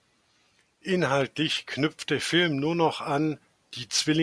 Inhaltlich knüpft der Film nur noch an Die Zwillinge